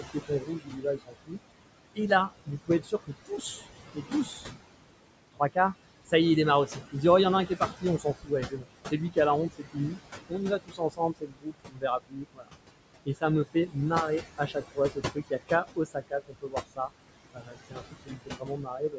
piéton rouge, il y va, il s'en fout. Et là, vous pouvez être sûr que tous, mais tous, trois quarts, ça y est, il démarre aussi. Il dit, oh, il y en a un qui est parti, on s'en fout, ouais, c'est bon. C'est lui qui a la honte, c'est plus nous. On y va tous ensemble, c'est le groupe, on ne verra plus, voilà. Et ça me fait marrer à chaque fois ce truc. Il n'y a qu'à Osaka qu'on peut voir ça. Euh, c'est un truc qui me fait vraiment marrer parce